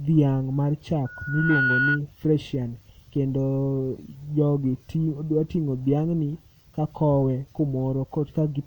dhiang' mar chak miluongo ni Freshian kendo jogi ti dwating'o dhiang'ni ka kowe kumoro korka